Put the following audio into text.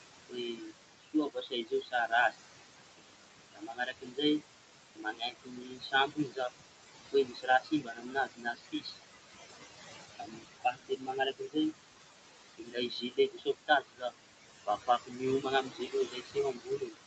oe soa vasa izy ao sa ratsy. Da mañaraky zay da mañenty ny sambo iñy zaho hoe misy raha simba ny amiñazy na tsisy. Da fahatelo mañaraky amizay minday zile de sôvetazy zaho mba afahako mioma amizay loza miseo amboñy eñy